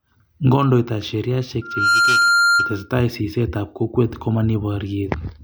ngodoita sheriasheck che kikichob ko tesetai siset ab kokwet ko mo ni boryet